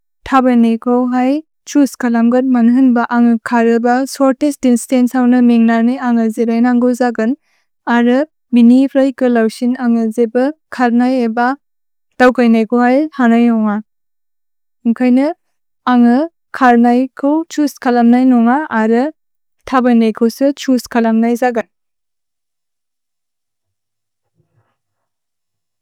थबै नै को है तीन किलोमेत्रे मन्हन् ब अन्ग खर्र ब सोतिस् दिस्तन्चे हओ न मिन्ग् नने अन्ग जिरै नन्गो जगन्। अर मिनि फ्लिके लौसिन् अन्ग जयेब खर् नै एब दव्कै नै को है हन इउन्ग। म्कैने अन्ग खर् नै को तीन किलोमेत्रे इउन्ग अर थबै नै को से तीन किलोमेत्रे जगन्।